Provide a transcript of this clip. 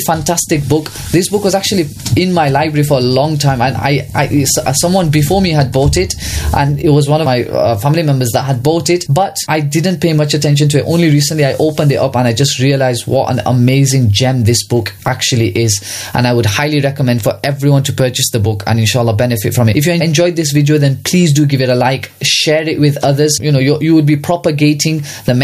fantastic book. This book was actually in my library for a long time, and I, I uh, someone before me had bought it, and it was one of my uh, family members that had bought it but i didn't pay much attention to it only recently i opened it up and i just realized what an amazing gem this book actually is and i would highly recommend for everyone to purchase the book and inshallah benefit from it if you enjoyed this video then please do give it a like share it with others you know you, you would be propagating the